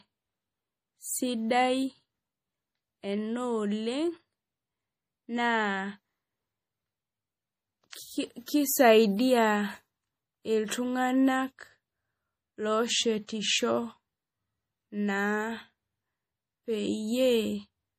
sidai ena oleng nakisaidua ltunganak loshetisho na peyie